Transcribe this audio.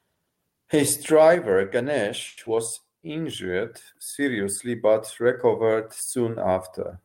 His driver Ganesh was injured seriously but recovered soon after.